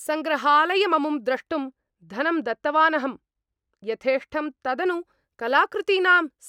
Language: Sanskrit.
सङ्ग्रहालयममुं द्रष्टुं धनं दत्तवानहम् , यथेष्टं तदनु कलाकृतीनां